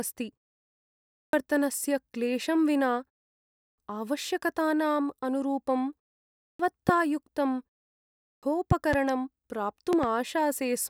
अस्ति, परिवर्तनस्य क्लेशं विना आवश्यकतानां अनुरूपं गुणवत्तायुक्तं पीठोपकरणम् प्राप्तुम् आशासे